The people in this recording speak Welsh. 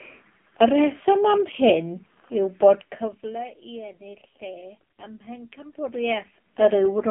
Y rheswm am hyn yw bod cyfle i ennill lle ym mhencampwriaeth yr